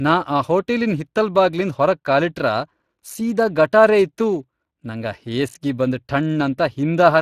ನಾ ಆ ಹೋಟಲಿನ್ ಹಿತ್ತಲ್ ಬಾಗ್ಲಿಂದ್ ಹೊರಗ್ ಕಾಲಿಟ್ರ ಸೀದಾ ಗಟಾರೇ ಇತ್ತು, ನಂಗ ಹೇಸ್ಗಿ ಬಂದ್ ಠಣ್ಣಂತ ಹಿಂದ